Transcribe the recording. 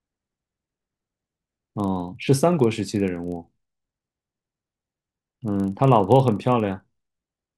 哦，是三国时期的人物，嗯，他老婆很漂亮，